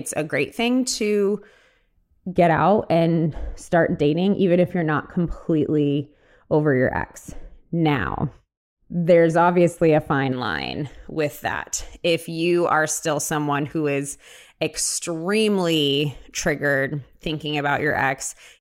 it's a great thing to get out and start dating, even if you're not completely over your ex. Now, there's obviously a fine line with that. If you are still someone who is extremely triggered thinking about your ex,